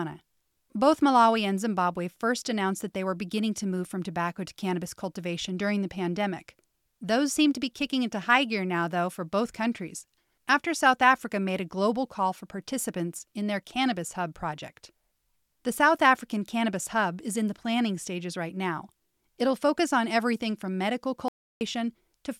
Both Malawi and Zimbabwe first announced that they were beginning to move from tobacco to cannabis cultivation during the pandemic. Those seem to be kicking into high gear now, though, for both countries, after South Africa made a global call for participants in their Cannabis Hub project. The South African Cannabis Hub is in the planning stages right now. It'll focus on everything from medical cultivation to